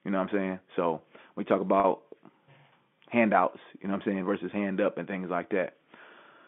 You know what I'm saying? So we talk about handouts, you know what I'm saying, versus hand up and things like that